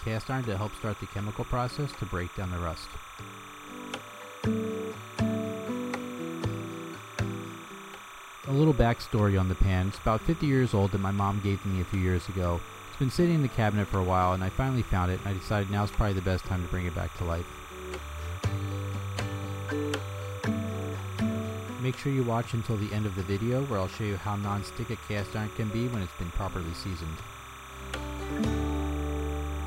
cast iron to help start the chemical process to break down the rust. A little backstory on the pan. It's about 50 years old that my mom gave me a few years ago been sitting in the cabinet for a while and I finally found it I decided now is probably the best time to bring it back to life. Make sure you watch until the end of the video where I'll show you how non-stick a cast iron can be when it's been properly seasoned.